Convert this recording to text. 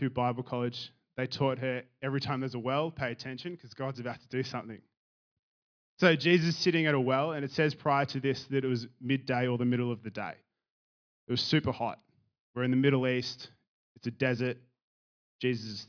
through Bible college, they taught her every time there's a well, pay attention because God's about to do something. So Jesus sitting at a well, and it says prior to this that it was midday or the middle of the day. It was super hot. We're in the Middle East, it's a desert. Jesus is